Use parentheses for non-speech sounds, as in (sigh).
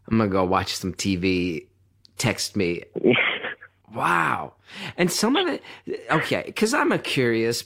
I'm gonna go watch some TV. Text me." (laughs) wow. And some of it, okay, because I'm a curious (laughs)